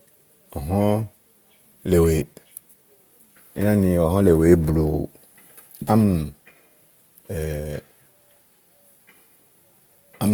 ɔ̀hɔ̃ le wèeè, ína ni ɔ̀hɔ̃ le wèe tu blù